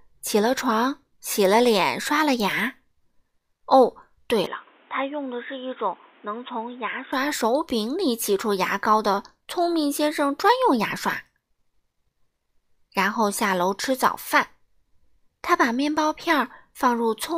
起了床，洗了脸，刷了牙。哦，对了，他用的是一种。能从牙刷手柄里挤出牙膏的聪明先生专用牙刷，然后下楼吃早饭。他把面包片放入聪